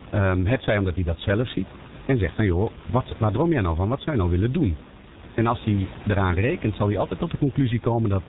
Ehm, het zij omdat hij dat zelf ziet. En zegt van joh, wat, waar droom jij nou van? Wat zou je nou willen doen? En als hij eraan rekent, zal hij altijd tot de conclusie komen dat